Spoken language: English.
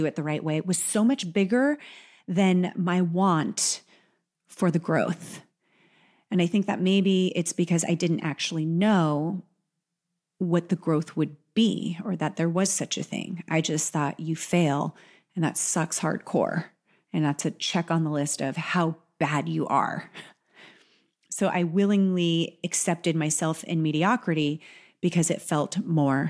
it the right way was so much bigger than my want for the growth. And I think that maybe it's because I didn't actually know what the growth would be or that there was such a thing. I just thought you fail and that sucks hardcore. And that's a check on the list of how bad you are. So I willingly accepted myself in mediocrity because it felt more